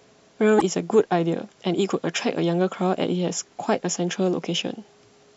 renovating is a good idea and it could attract a younger crowd as it has quite a central location